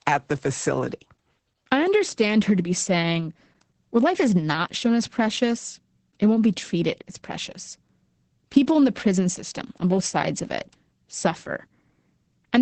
at the facility. I understand her to be saying, where life is not shown as precious, it won't be treated as precious. People in the prison system, on both sides of it, suffer. And